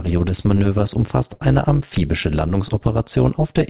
des Manövers umfasst eine amphibische Landungsoperation auf der